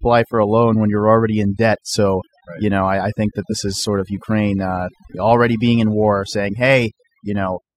apply for a loan when you're already in debt. So right. you know, I, I, think that this is sort of Ukraine uh, already being in war, saying, "Hey, you know,